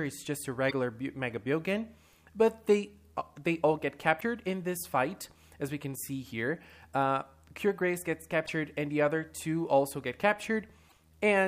It's just a regular Mega Byogen. But they, uh, they all get captured in this fight, as we can see here. Uh, Cure Grace gets captured, and the other two also get captured. And